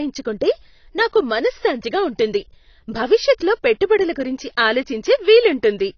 నిర్వహించుకుంటే నాకు మనశ్శాంతిగా ఉంటుంది, భవిష్యత్లో పెట్టుబడుల గురించి ఆలోచించే వీలుంటుంది.